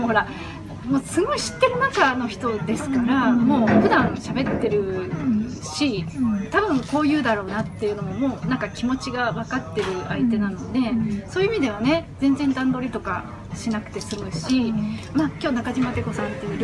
もほらもうすごい知ってる中の人ですから、うん、もう普段喋ってるし、うん、多分こう言うだろうなっていうのももうなんか気持ちが分かってる相手なので、うん、そういう意味ではね全然段取りとかしなくて済むし、うん、まあ、今日中島テ子さんっていう